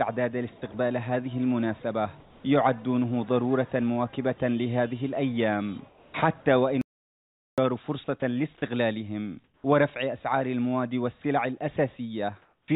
الاستعداد لاستقبال هذه المناسبة يعدونه ضرورة مواكبة لهذه الأيام حتى وان التجار فرصه لاستغلالهم ورفع اسعار المواد والسلع الاساسيه في